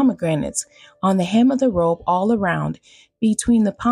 pomegranates, on the hem of the robe all around, between the